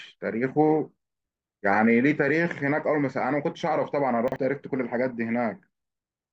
تاريخه يعني ليه تاريخ هناك اول ما س- انا ما كنتش اعرف طبعا انا رحت عرفت كل الحاجات دي هناك